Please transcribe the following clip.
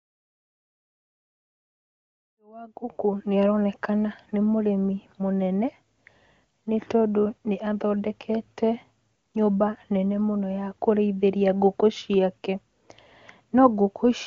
ngũkũ na mũrĩmi ũyũ wa ngũkũ nĩ aronekana nĩ mũrĩmi mũnene, nĩ tondũ nĩ athondekete nyũmba nene mũno ya kũrĩithĩria ngũkũ ciake, no ngũkũ ici